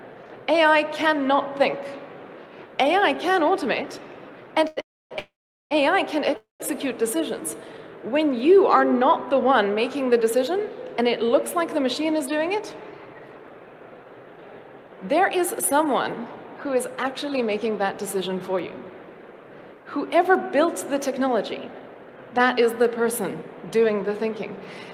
AI cannot think. AI can automate, and AI can execute decisions. When you are not the one making the decision, and it looks like the machine is doing it, there is someone who is actually making that decision for you. Whoever built the technology that is the person doing the thinking.